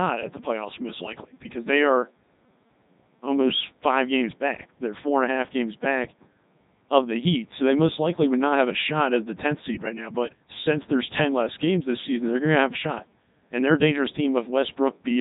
shot at the playoffs most likely because they are almost five games back. They're four and a half games back of the Heat, so they most likely would not have a shot as the tenth seed right now. But since there's ten less games this season, they're going to have a shot, and they're a dangerous team with Westbrook,